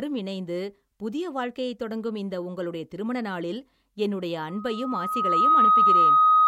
இணைந்து புதிய வாழ்க்கையைத் தொடங்கும் இந்த உங்களுடைய திருமண நாளில் என்னுடைய அன்பையும் ஆசிகளையும் அனுப்புகிறேன்.